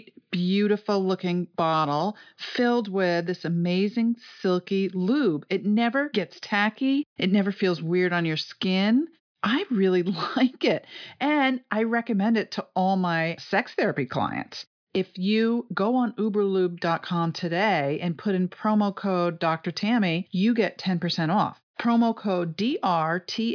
beautiful looking bottle filled with this amazing silky lube. It never gets tacky. It never feels weird on your skin. I really like it. And I recommend it to all my sex therapy clients. If you go on uberlube.com today and put in promo code Dr. Tammy, you get 10% off promo code